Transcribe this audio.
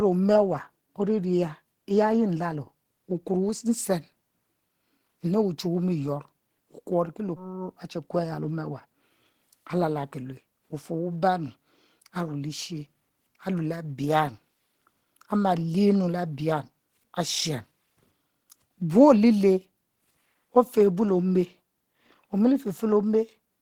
iri ome awu nlalo wukuo wusen sen nde wuchu wumi yorr wukuo ari ki lue kporr ache kuel ya le ome awa alalal ke lue wufuor wubanu arue lishe alue le bian ama lienu le bian ashen bu ole le ofe bu le omeh omili fe fe le ome